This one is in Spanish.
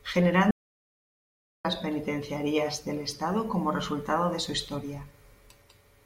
Generando las penitenciarias del estado como resultado de su historia.